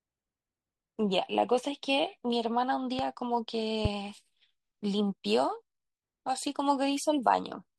Ya, la cosa es que mi hermana un día como que limpió, así como que hizo el baño,